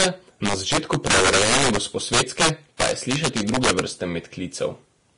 na začetku preurejene Gosposvetske pa je slišati druge vrste medklicev.